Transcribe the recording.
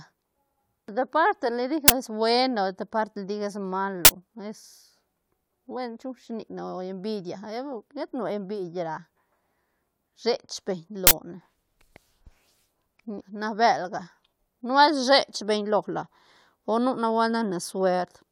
departe le dije es bueno depart dije es malo es, buen chu shi nic ne o envidia et nu envid ra shech beñ lone na bëlga nubuelt shech beñ lo la o nu nubeult nac ne suert